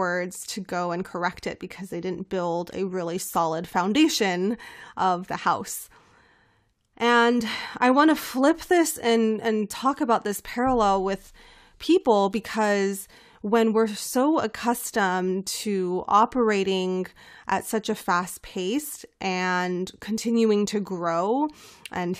backwards to go and correct it because they didn't build a really solid foundation of the house. And I want to flip this and, and talk about this parallel with people because when we're so accustomed to operating at such a fast pace and continuing to grow and